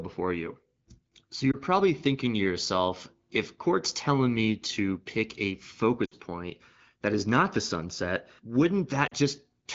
before you. So you're probably thinking to yourself, if Court's telling me to pick a focus point that is not the sunset, wouldn't that just